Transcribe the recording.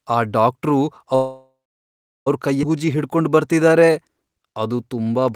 ಆ ಡಾಕ್ಟ್ರು ಅವ್ರ್ ಕೈಯಲ್ಲಿ ಸೂಜಿ ಹಿಡ್ಕೊಂಡ್ ಬರ್ತಿದಾರೆ. ಅದು ತುಂಬಾ